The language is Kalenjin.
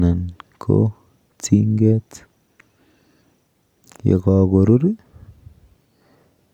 anan ko tinget. Yekakorur